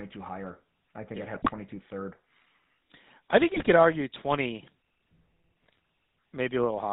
22 higher. I think yeah. I'd have 22 third. I think you could argue 20 maybe a little